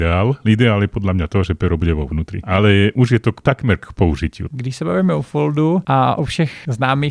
ideál. Ideál je podľa mňa to, že pero bude vo vnútri. Ale už je to takmer k použitiu. Když se bavíme o Foldu a o všech známých,